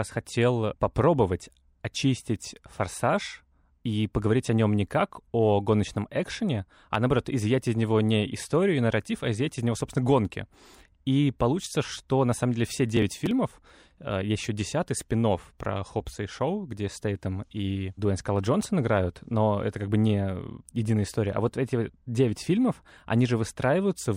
раз хотел попробовать очистить «Форсаж», и поговорить о нем не как о гоночном экшене, а наоборот, изъять из него не историю и нарратив, а изъять из него, собственно, гонки. И получится, что на самом деле все девять фильмов, э, еще десятый спин про Хопса и Шоу, где Стейтем и Дуэн Скала Джонсон играют, но это как бы не единая история. А вот эти девять фильмов, они же выстраиваются